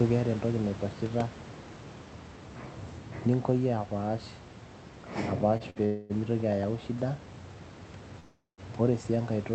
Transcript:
keeta entoki naiposhita, ningo yie apaash. Apaash pemitoki ayau shida. Ore si enkae